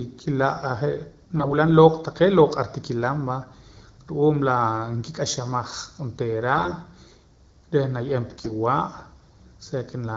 kila' je' nawila' looq' taqee' looq' ar tikilam va ru'uum la nkik'axamaj onteera reh naye'em pa kiwa' osea ke